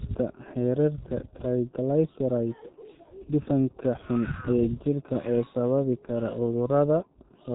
heerarka triglycerides, dufanka xun ee jirka oo sababi kara cudurrada